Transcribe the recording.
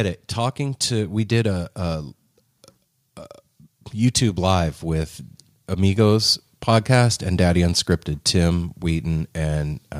it. Talking to, we did a, a, a YouTube live with Amigos podcast and Daddy Unscripted, Tim Wheaton and